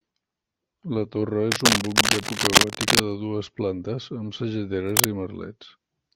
La torre és un buc d'època gòtica de dues plantes amb sageteres i merlets.